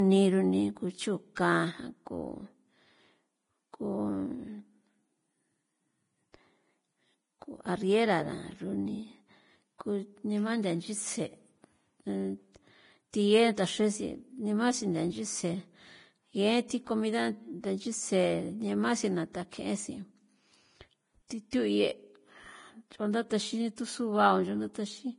runi kuchukan ku ku ku arriera ra runi ko nema ntha nchitse thi en nda sixe nema xintha nchitse gue thi comida ntha nchitse nema xina takjesi thi thuye runda taxi tusua runda taxin